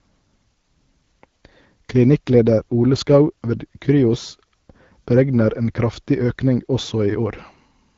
Klinikkleder Ole Schou ved Cryos beregner en kraftig økning også i år.